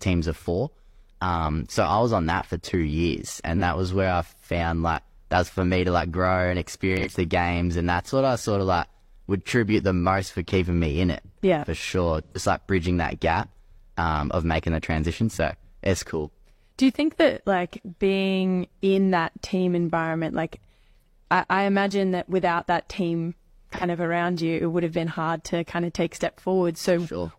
teams of four um, so I was on that for two years, and that was where I found like that was for me to like grow and experience the games, and that's what I sort of like would tribute the most for keeping me in it. Yeah, for sure. Just like bridging that gap um, of making the transition. So it's cool. Do you think that like being in that team environment, like I, I imagine that without that team kind of around you, it would have been hard to kind of take step forward. So, sure.